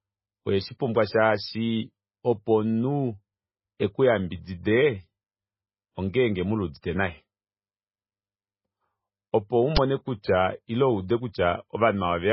oweshipumbwa shaashi opo omunhu ekuyambidide ongenge muluudite naye opo umone kutya ovanhu aava oveya